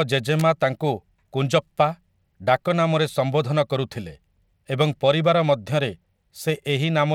ଜେଜେମା ତାଙ୍କୁ କୁଞ୍ଜପ୍ପା, ଡାକନାମରେ ସମ୍ବୋଧନ କରୁଥିଲେ ଏବଂ ପରିବାର ମଧ୍ୟରେ ସେ ଏହି ନାମରେ